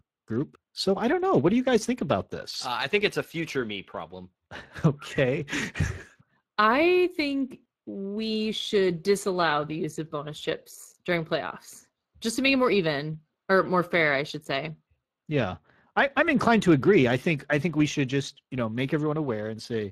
group. So I don't know. What do you guys think about this? Uh, I think it's a future me problem. okay. I think we should disallow the use of bonus chips during playoffs just to make it more even or more fair, I should say. Yeah. I, am inclined to agree. I think I think we should just, you know, make everyone aware and say